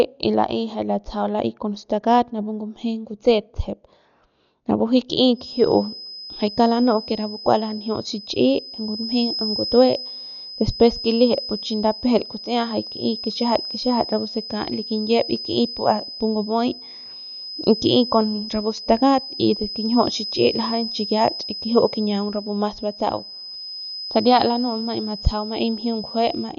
y la'ey jay latsajau la'ey con stakat napu ngumje ngutse'et tsejep napu jiuk ki'i kijiu'u jay kauk la nu'u que rapu kua lanjiuts xich'i ngumje ngutue después klijip pu chi ndapejel kutsia jay ki'i kixiajal kixiajal rapu se ka pu kinyiep y a ki'i pu ngupuiy y ki'i con rapu stakaty de kinjiuts xich'i lajaiñ chikiach y kijiu'u kiñiaung rapu mas batsa'au saria lanu'u maiñ matsajau ma'ey mjiung ngujue